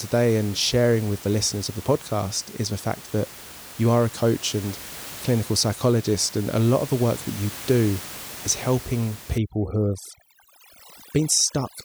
today and sharing with the listeners of the podcast is the fact that you are a coach and a clinical psychologist, and a lot of the work that you do is helping people who have been stuck